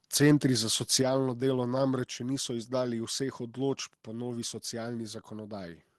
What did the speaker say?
Centri za socialno delo namreč še niso izdali vseh odločb po novi socialni zakonodaji.